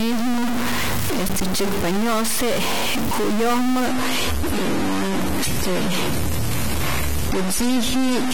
mismo tyäkpa nyo'se ku'yojmä y wa este putziji'k